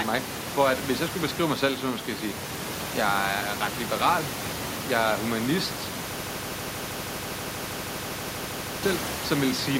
Nej. end mig, hvor at, hvis jeg skulle beskrive mig selv, så skal jeg sige, jeg er ret liberal, jeg er humanist, selv, som vil sige